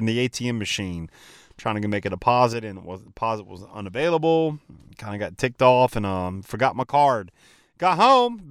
in the ATM machine, trying to make a deposit, and was, the deposit was unavailable. Kind of got ticked off and um, forgot my card. Got home,